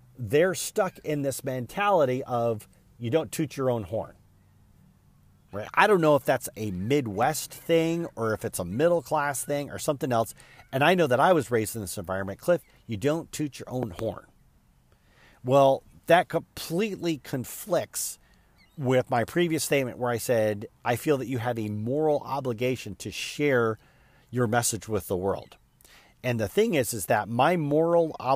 they're stuck in this mentality of you don't toot your own horn. Right? I don't know if that's a Midwest thing or if it's a middle class thing or something else. And I know that I was raised in this environment. Cliff, you don't toot your own horn. Well, that completely conflicts with my previous statement where I said, I feel that you have a moral obligation to share your message with the world. And the thing is, is that my moral